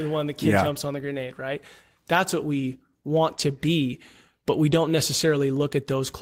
one the kid yeah. jumps on the grenade, right? That's what we want to be, but we don't necessarily look at those